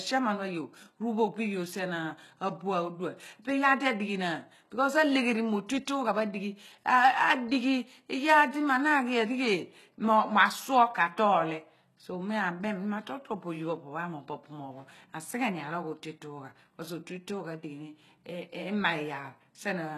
pho ayoor ru phogh bo iyoor sien abua/odual pe yaar di adighi naan b/kos alegheri ni mo otu iitugha pho adighi iyar di ma naghi arighel mo ma asuo ka toli so mi ra bem ni mo toro toro bo oye pho opo pho amogh bo obu moony pho asighe adogh otu iitugha kos otu iitugha adighi ema iyar sien na